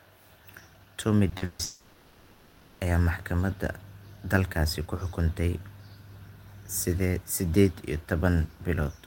Tammy Davis-Charles ayay maxkamada dalkaasi ku xukuntay sideed iyo tobaan bilood